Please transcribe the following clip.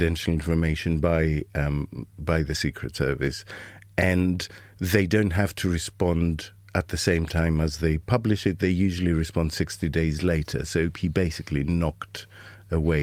confidential information by um, by the Secret Service, and they don't have to respond at the same time as they publish it. They usually respond sixty days later. So he basically knocked away